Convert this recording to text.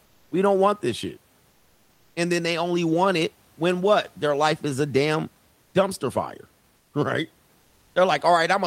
we don't want this shit. And then they only want it when what? Their life is a damn dumpster fire. right? They're like, all right, I'm a